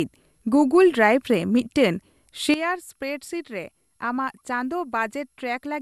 Google drive ᱨᱮ ᱢᱤᱫᱴᱟᱝ share spreadsheet ᱨᱮ ᱟᱢᱟᱜ ᱪᱟᱸᱫᱳ ᱵᱟᱡᱮᱴ ᱴᱨᱮᱠ